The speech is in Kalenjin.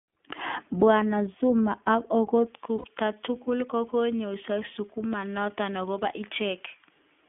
Bwana Zuma ak okot Gupta tugul kokoyesho shutuma noton akobo ichek